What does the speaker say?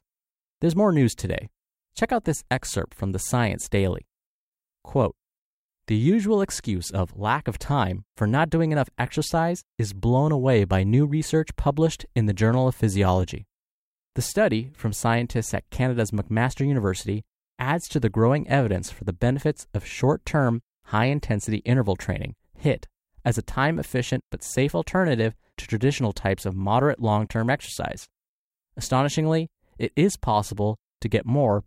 There's more news today. Check out this excerpt from the Science Daily. Quote the usual excuse of lack of time for not doing enough exercise is blown away by new research published in the Journal of Physiology. The study from scientists at Canada's McMaster University adds to the growing evidence for the benefits of short term, high intensity interval training, HIT, as a time efficient but safe alternative to traditional types of moderate long term exercise. Astonishingly, it is possible to get more